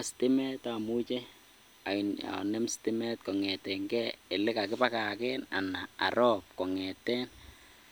sitimet amuche onem sitimet kong'eteng'e olekakibakaken anan arob kong'eten